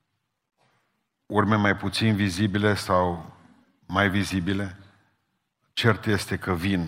urme mai puțin vizibile sau mai vizibile, cert este că vin.